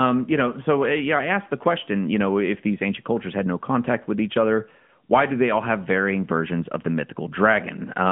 um, you know, so uh, yeah, I asked the question. You know, if these ancient cultures had no contact with each other, why do they all have varying versions of the mythical dragon? Um,